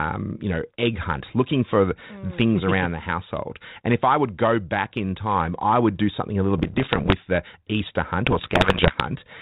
um, you know egg hunt, looking for the mm. things around the household. And if I would go back in time, I would do something a little bit different with the Easter hunt or scavenger hunt.